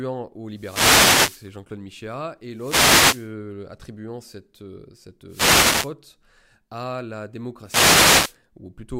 au libéralisme, donc c'est Jean-Claude Michéa, et l'autre euh, attribuant cette, euh, cette, euh, cette, faute à la démocratie, ou plutôt